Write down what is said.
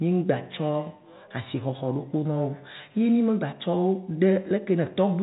mì gba tsɔ asi xɔxɔ ɖokpo na wo, ye mì me me gba tsɔ wo ɖe leke ye ne tɔgbuiwo